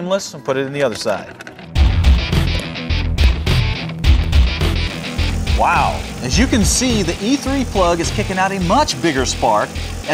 nameless, and put it in the other side. Wow, as you can see, the E3 plug is kicking out a much bigger spark